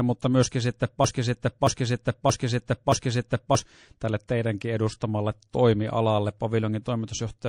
mutta myöskin sitten tälle teidänkin edustamalle toimialalle. Paviljongin toimitusjohtaja